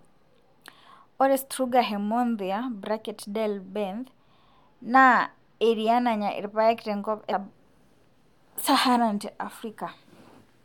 ore struga hermonthia (del) benth naa eriaa nanya irpaek te nkop sub saharana te afrika